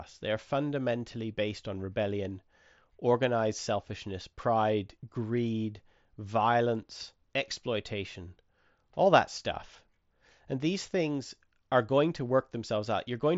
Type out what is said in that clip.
They are fundamentally based on rebellion, organized selfishness, pride, greed, violence, exploitation, all that stuff. And these things are going to work themselves out. You're going